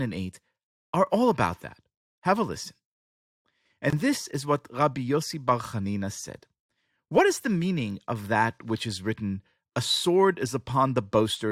and 8, are all about that. Have a listen. And this is what Rabbi Yossi Bar Hanina said. What is the meaning of that which is written, A sword is upon the boasters,